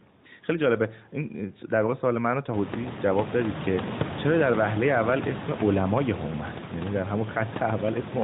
خیلی جالبه در واقع سوال من تا حدی جواب دادید که چرا در وهله اول اسم علمای هم اومد یعنی در همون خط اول اسم